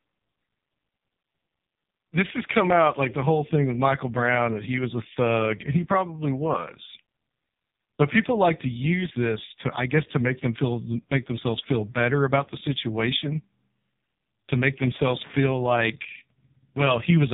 this has come out like the whole thing with Michael Brown that he was a thug, and he probably was. But people like to use this to, I guess, to make them feel make themselves feel better about the situation to make themselves feel like, well, he was